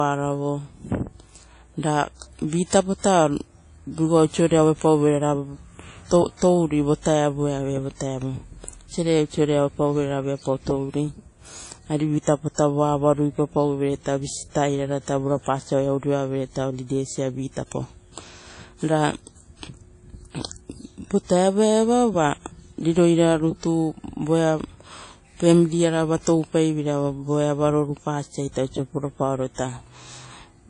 varao vo, ra vitapoita vigoa oisiore auepau vere ra touri vo vo vutaia evo vuta, esere osiore auepau vere ra viapau touri ari vitapoita voa ava ruipapa-uvereta taveteiraraita vurapasia oea urioavere reareasia viita. Ra vo vutaia eva uva riroirara rutu voea riro aorova toupau veira voeava rorapasa ita oiso purapaoroita